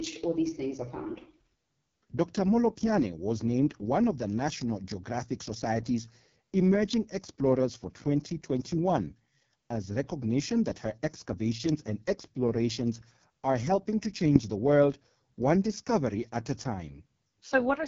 which all these things are found. Dr. Molopyane was named one of the National Geographic Society's Emerging Explorers for 2021 as recognition that her excavations and explorations are helping to change the world one discovery at a time. So, what are